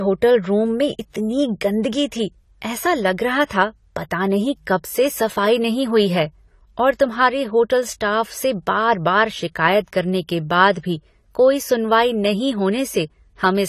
hotel room में इतनी गंदगी थी, ऐसा लग रहा था पता नहीं कब से सफाई नहीं हुई है और तुम्हारे होटल स्टाफ से बार बार शिकायत करने के बाद भी कोई सुनवाई नहीं होने से हम इस